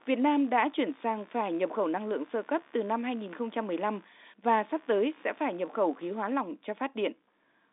Việt Nam đã chuyển sang phải nhập khẩu năng lượng sơ cấp từ năm 2015 và sắp tới sẽ phải nhập khẩu khí hóa lỏng cho phát điện.